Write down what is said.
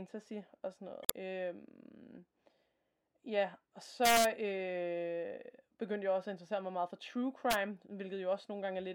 fantasy og sådan noget. Øhm, Ja, og så øh, begyndte jeg også at interessere mig meget for true crime, hvilket jo også nogle gange er lidt